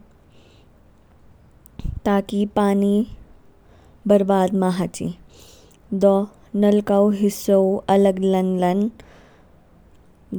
ताकि ती बरबाद मा हाची दो नलकाऊ हिसो अलग लान लान